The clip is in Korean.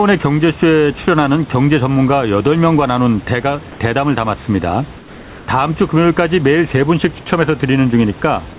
경제쇼에 출연하는 경제 전문가 8명과 나눈 대가, 대담을 담았습니다. 다음 주 금요일까지 매일 세 분씩 추첨해서 드리는 중이니까